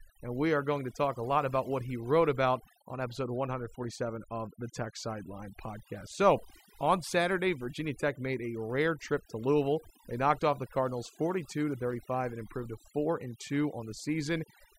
and we are going to talk a lot about what he wrote about on episode 147 of the Tech Sideline podcast. So, on Saturday, Virginia Tech made a rare trip to Louisville. They knocked off the Cardinals 42 to 35 and improved to 4 and 2 on the season.